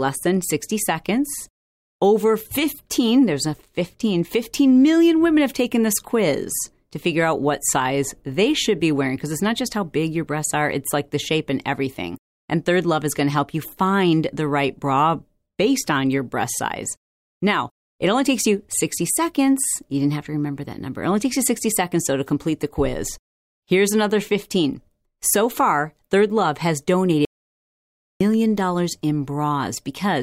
less than 60 seconds. Over 15, there's a 15, 15 million women have taken this quiz to figure out what size they should be wearing because it's not just how big your breasts are, it's like the shape and everything. And ThirdLove is going to help you find the right bra based on your breast size. Now, it only takes you 60 seconds. You didn't have to remember that number. It only takes you 60 seconds, so to complete the quiz. Here's another 15. So far, ThirdLove has donated million in bras because